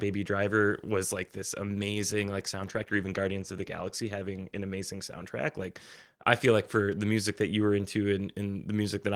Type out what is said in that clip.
baby driver was like this amazing like soundtrack or even guardians of the galaxy having an amazing soundtrack like i feel like for the music that you were into and, and the music that